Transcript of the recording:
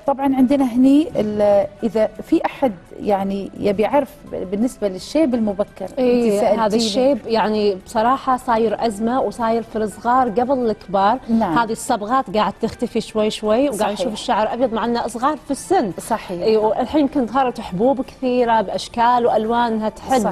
طبعا عندنا هني اذا في احد يعني يبي يعرف بالنسبه للشيب المبكر إيه هذا الشيب يعني بصراحه صاير ازمه وصاير في الصغار قبل الكبار نعم. هذه الصبغات قاعد تختفي شوي شوي وقاعد نشوف الشعر ابيض مع انه صغار في السن صحيح إيه والحين يمكن ظهرت حبوب كثيره باشكال والوانها تحد